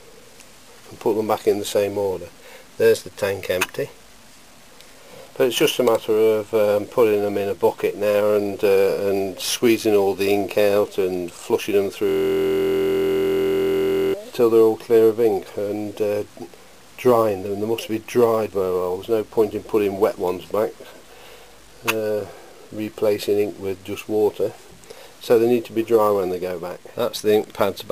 and put them back in the same order there's the tank empty but it's just a matter of um, putting them in a bucket now and uh, and squeezing all the ink out and flushing them through till they're all clear of ink and uh, drying them. They must be dried very well. There's no point in putting wet ones back, uh, replacing ink with just water. So they need to be dry when they go back. That's the ink pads